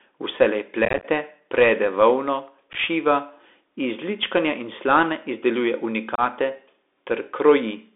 Vselej plete, prede volno, šiva, iz ličkanja in slame izdeluje unikate, ter kroji.